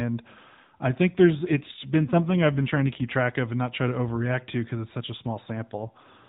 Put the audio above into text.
And I think there's it's been something I've been trying to keep track of and not try to overreact to because it's such a small sample.